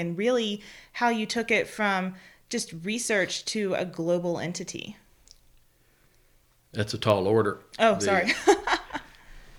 and really how you took it from just research to a global entity? That's a tall order. Oh, the, sorry.